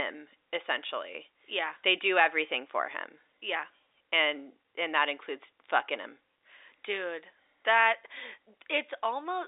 him essentially. Yeah. They do everything for him. Yeah. And and that includes fucking him. Dude, that it's almost